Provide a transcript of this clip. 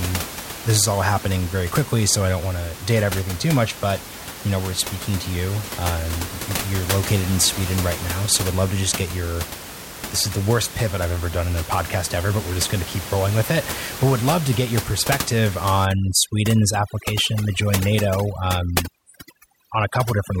This is all happening very quickly, so I don't want to date everything too much. But you know, we're speaking to you. Um, you're located in Sweden right now, so would love to just get your this is the worst pivot I've ever done in a podcast ever, but we're just going to keep rolling with it. But would love to get your perspective on Sweden's application to join NATO um, on a couple different